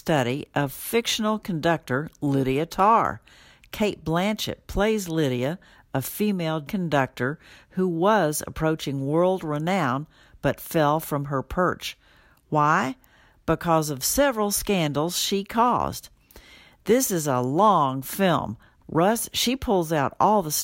study of fictional conductor Lydia Tar. Cate Blanchett plays Lydia, a female conductor who was approaching world renown but fell from her perch. Why? Because of several scandals she caused. This is a long film Russ, she pulls out all the